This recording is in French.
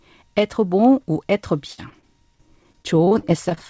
être bon ou être bien. Chon est sa